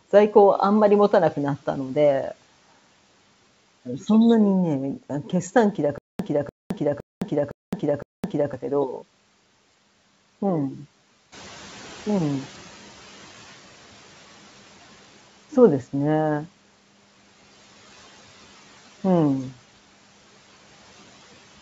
在庫をあんまり持たなくなったのでそんなにね決算期だかたけど、うんうん、そうですね、うん